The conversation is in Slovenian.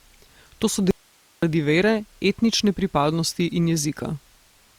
To so zaradi vere, etnične pripadnosti in jezika.